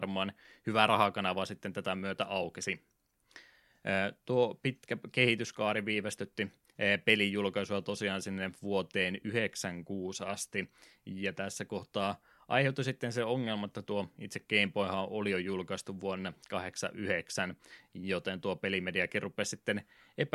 varmaan hyvää rahakanavaa sitten tätä myötä aukesi. Eh, tuo pitkä kehityskaari viivästytti eh, pelin julkaisua tosiaan sinne vuoteen 96 asti, ja tässä kohtaa aiheutui sitten se ongelma, että tuo itse Game Boyhan oli jo julkaistu vuonna 89, joten tuo pelimediakin rupesi sitten